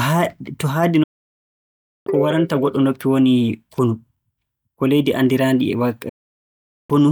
haa- to haa ndi ko waranta goɗɗo woni konu. Ko leydi anndiraadi e waɗki- konu